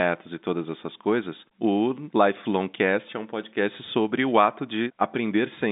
e todas essas coisas. O Lifelong Cast é um podcast sobre o ato de aprender sempre,